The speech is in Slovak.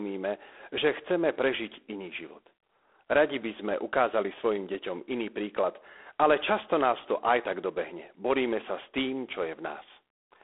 že chceme prežiť iný život. Radi by sme ukázali svojim deťom iný príklad, ale často nás to aj tak dobehne. Boríme sa s tým, čo je v nás.